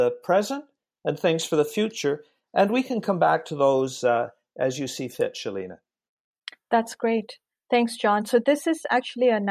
the present and things for the future. And we can come back to those uh, as you see fit, Shalina. That's great. Thanks, John. So, this is actually a